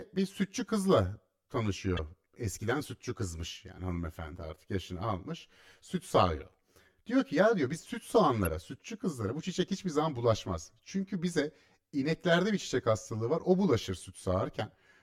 bir sütçü kızla tanışıyor. Eskiden sütçü kızmış yani hanımefendi artık yaşını almış. Süt sağıyor. Diyor ki ya diyor biz süt soğanlara, sütçü kızlara bu çiçek hiçbir zaman bulaşmaz. Çünkü bize ineklerde bir çiçek hastalığı var. O bulaşır süt sağarken.